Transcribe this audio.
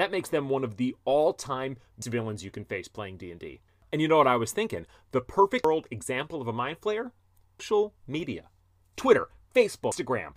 that makes them one of the all-time villains you can face playing D&D. And you know what I was thinking? The perfect real-world example of a mind flayer? Social media. Twitter Facebook, Instagram,